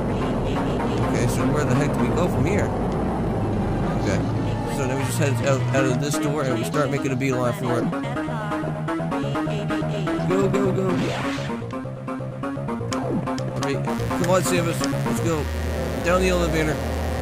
Okay, so where the heck do we go from here? Okay. So now we just head out, out of this door and we start making a beeline for it. Go, go, go. Alright, come on Samus, let's go. Down the elevator.